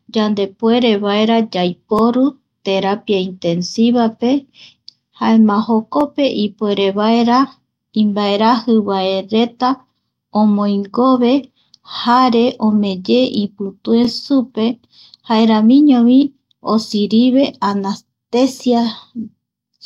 yandepuere vaera yaiporu terapia intensivape ,jaema jokope ipuerevaera imbaerajinaereta omoingove jare omeeye ipitue supe, jaeramiñovi osirive anastecias